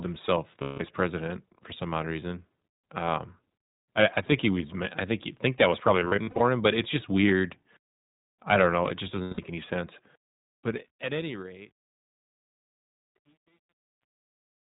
himself the vice president for some odd reason. Um, I, I, think he was. I think think that was probably written for him, but it's just weird. I don't know. It just doesn't make any sense. But at any rate, he basically gets off of there,